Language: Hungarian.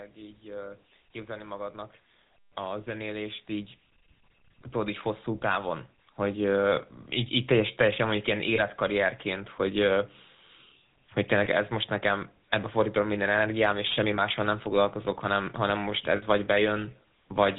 így képzelni magadnak a zenélést így, tudod, így hosszú távon, hogy így, így teljes, teljesen mondjuk ilyen életkarrierként, hogy, hogy tényleg ez most nekem ebbe fordítom minden energiám, és semmi mással nem foglalkozok, hanem, hanem most ez vagy bejön, vagy